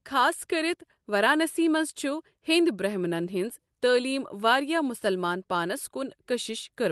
خاصکرِتھ وارانسی منٛز چھُ ہیند برہمنن ہنٛز تعلیمہٕ واریاہ مسلمان پانس کُن کٔشِش